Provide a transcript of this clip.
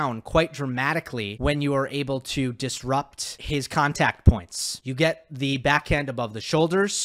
quite dramatically when you are able to disrupt his contact points. You get the backhand above the shoulders